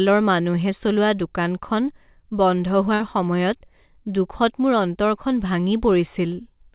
মানুহে চলোৱা দোকানখন বন্ধ হোৱাৰ সময়ত দুখত মোৰ অন্তৰখন ভাঙি পৰিছিল।